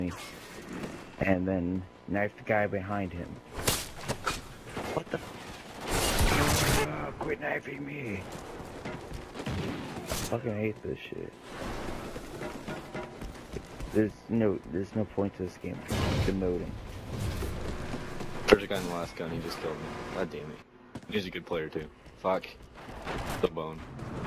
me. And then knifed the guy behind him. What the quit knifing me. I fucking hate this shit. There's no there's no point to this game demoting. There's a guy in the last gun, he just killed me. God damn it. He's a good player too. Fuck. The bone.